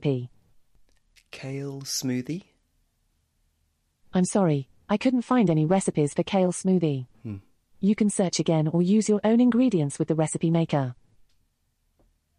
recipe. Kale smoothie? I'm sorry, I couldn't find any recipes for kale smoothie. Hmm. You can search again or use your own ingredients with the recipe maker.